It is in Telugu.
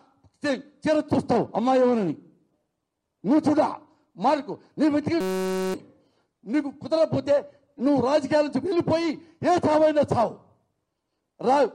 చీర చూస్తావు అమ్మాయి ఏమనని నువ్వు చూడా మార్కు నీ వెతికి నీకు కుదరకపోతే నువ్వు రాజకీయాల నుంచి వెళ్ళిపోయి ఏ చావైనా చావు రా